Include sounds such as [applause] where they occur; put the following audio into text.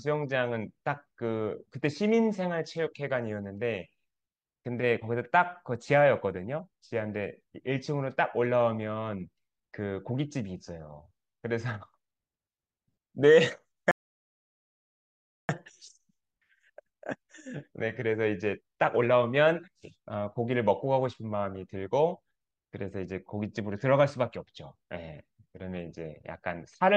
수영장은 딱 그 그때 시민생활체육회관이었는데 근데 거기서 딱 그 지하였거든요. 지하인데 1층으로 딱 올라오면 그 고깃집이 있어요. 그래서 [laughs] 네, 네, 그래서 이제 딱 올라오면 어, 고기를 먹고 가고 싶은 마음이 들고 그래서 이제 고깃집으로 들어갈 수밖에 없죠. 예. 그러면 이제 약간 살을